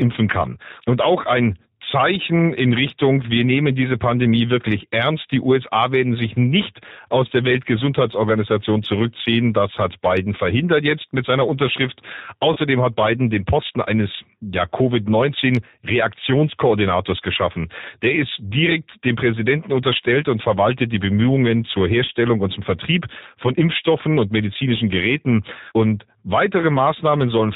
impfen kann. Und auch ein Zeichen in Richtung, wir nehmen diese Pandemie wirklich ernst. Die USA werden sich nicht aus der Weltgesundheitsorganisation zurückziehen. Das hat Biden verhindert jetzt mit seiner Unterschrift. Außerdem hat Biden den Posten eines ja, Covid-19-Reaktionskoordinators geschaffen. Der ist direkt dem Präsidenten unterstellt und verwaltet die Bemühungen zur Herstellung und zum Vertrieb von Impfstoffen und medizinischen Geräten. Und Weitere Maßnahmen sollen